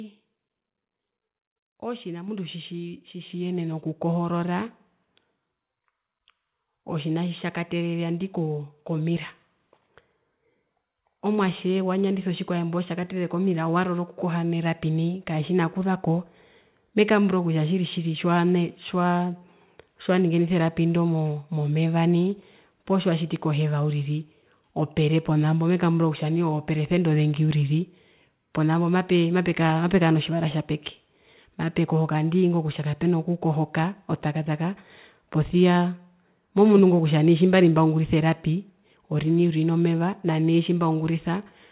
ootjina mututjitjiyenena okukohorora otjina tjitjakaterere nadii kooko komira, omwatje wanyandisa otjikwae mbo waroro kukoha nerapi nai katjina kuzako mekambura kutja tjiritjiri tjiwanyingenisa erapi ndo momeva nai poo tjiwatjiti koheva uriri opere ponambo mekambura kutja ozoperesende ozengi uriri pona mbo mape mape kara notjivara tjapeke mapekohoka nandii kutja kapena kukohoka otakataka posia momunu kutja tjimbari ambaungurisa erapi orini uriri nomeva nanai tjimbaungurisa